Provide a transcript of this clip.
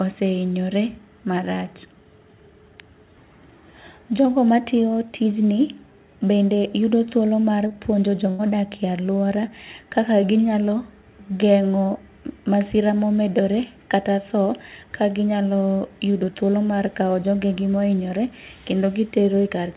osehinyore marach. Jogo matiyo tijni, bende yudo thuolo mar puonjo jomodakie alwora kaka ginyalo geng'o masira momedore kata tho ka ginyalo yudo thuolo mar kawo jogegi mohinyore kendo gitero e kar